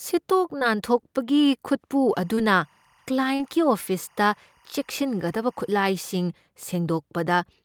ꯁꯤꯠꯇꯣꯛ ꯅꯥꯟꯊꯣꯛꯄꯒꯤ ꯈꯨꯠꯄꯨ ꯑꯗꯨꯅ ꯀ꯭ꯂꯥꯌꯦꯟꯠꯀꯤ ꯑꯣꯐꯤꯁꯇ ꯆꯦꯛꯁꯤꯟꯒꯗꯕ ꯈꯨꯠꯂꯥꯏꯁꯤꯡ ꯁꯦꯡꯗꯣꯛꯄꯗ